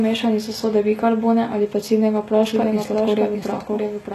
mešanica sode bikarbone ali pecilnega praška in sladkorja v prahu.